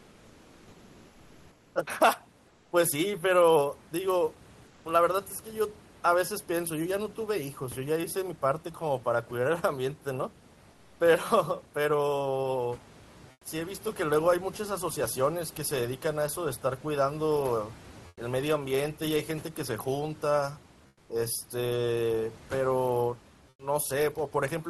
Pues sí, pero digo, la verdad es que yo a veces pienso, yo ya no tuve hijos, yo ya hice mi parte como para cuidar el ambiente, ¿no? Pero, pero sí he visto que luego hay muchas asociaciones que se dedican a eso de estar cuidando el medio ambiente y hay gente que se junta, este, pero no sé, po- por ejemplo,